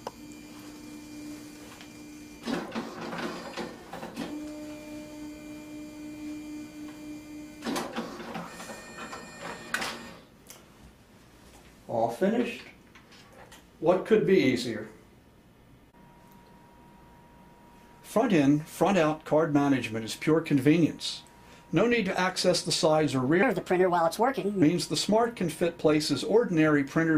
finished. What could be easier? Front-in, front-out card management is pure convenience. No need to access the sides or rear of the printer while it's working means the Smart can fit places ordinary printers